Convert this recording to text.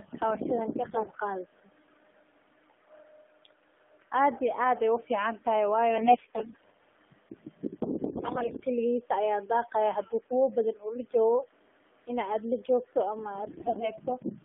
ka qeeb qaato waxa yeelay neefkan kaligiis ayaa daqaya waxa yeele waa inaad lajogto si aad u